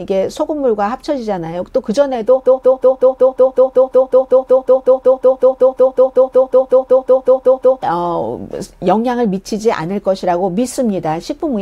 이게 소금물과 합쳐지잖아요. 또 그전에도 어, 영향을 미치지 않을 것이라고 믿습니다. 식품의약국의